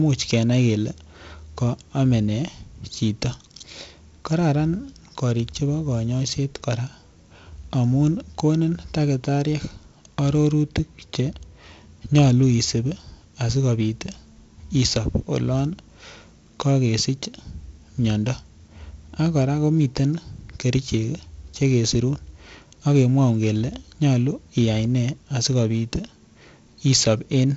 kenai kele ko omenee chito. Kararan korik chebo konyoiset Koraa amun konin takitariek ororutik chenyolu isib asikopit is on olon kokesich miondo ak Koraa komiten Kerichek kii chekesirun ak kemwoun kele nyolu iyai nee sikopit isib en